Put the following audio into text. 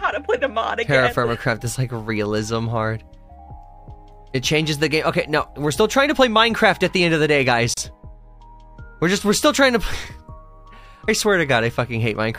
how to play the mod again. TerraFirmaCraft is like realism hard. It changes the game. Okay, no, we're still trying to play Minecraft at the end of the day, guys. We're just, we're still trying to... I swear to God, I fucking hate Minecraft